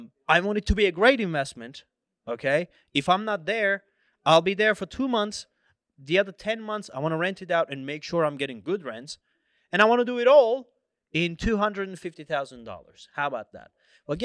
I want it to be a great investment. Okay. If I'm not there, I'll be there for two months. The other 10 months, I want to rent it out and make sure I'm getting good rents. And I want to do it all in $250,000. How about that? Well,